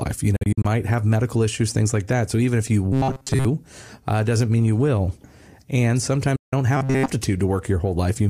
life. You know, you might have medical issues, things like that. So even if you want to, uh, doesn't mean you will. And sometimes don't have the aptitude to work your whole life. You